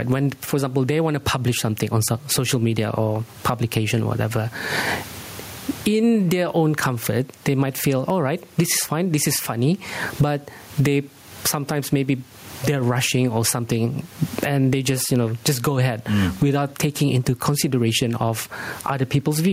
right? When, for example, they want to publish something on so- social media or publication, or whatever, in their own comfort, they might feel, all right, this is fine, this is funny, but they sometimes maybe they're rushing or something and they just you know just go ahead mm. without taking into consideration of other people's